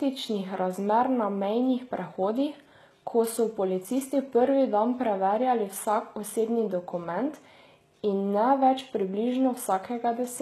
kaotičnih razmer na mejnih prehodih, ko so policisti prvi dan preverjali vsak osebni dokument, in ne več približno vsakega